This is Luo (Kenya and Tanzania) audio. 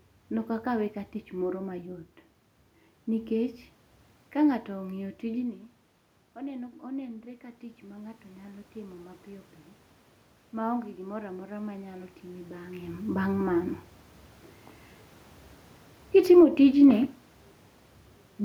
ok akawe ka tich moro ma yot, nikech ka ng'ato ong'iyo tij ni, onenre ka tich ma ng'ato nyalo timo ma piyo piyo maonge gi moro amora ma nyalo timi bang'e bang' ma .Ki itimo tijni